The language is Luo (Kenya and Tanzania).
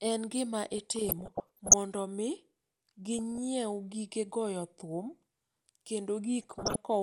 en gima itimo mondo mi ginyiew gige goyo thum kendo gik makowo